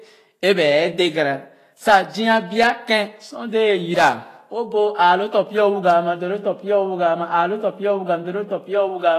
é ba ɛe degara sa zü biake sor dɛɛ yira o boo aloo tɔ̃ pya o wuga ama dɔ loo tɔ̃ pya o wuga ama a loo tɔ̃ pya o wuga